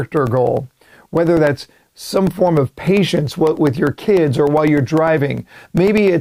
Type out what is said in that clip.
goal? Whether that's some form of patience with your kids or while you're driving. Maybe it's